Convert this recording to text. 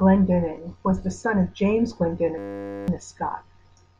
Glendinning was the son of James Glendinning Agnes Scott.